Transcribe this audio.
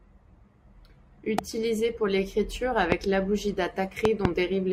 Utilisés pour l’écriture avec l’abugida tâkrî dont dérivent